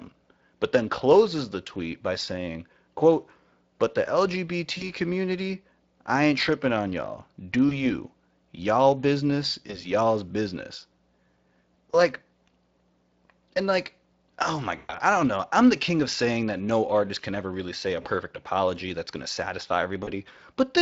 but then closes the tweet by saying, quote, but the LGBT community, I ain't tripping on y'all. Do you. Y'all business y'all's business. Like, and like, oh my I don't know. I'm the king of saying that no artist can ever really say a perfect apology that's going to satisfy everybody. But this